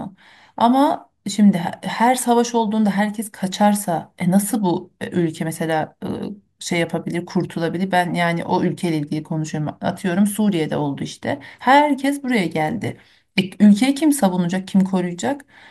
mı? Ama şimdi he- her savaş olduğunda herkes kaçarsa e nasıl bu e, ülke mesela e, şey yapabilir, kurtulabilir? Ben yani o ülkeyle ilgili konuşuyorum. Atıyorum Suriye'de oldu işte. Herkes buraya geldi. E, ülkeyi kim savunacak, kim koruyacak?